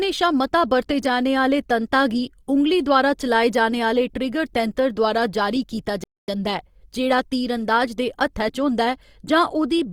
शा मता बरते जाने आह्‌‌‌ले तंता गी उँगली द्वारा चलाए जाने आह्‌ले ट्रिगर तैंतर द्वारा जारी कीता जंदा ऐ, जेह्‌‌ड़ा तीरअंदाज दे हत्थै च होंदा ऐ जां उं'दी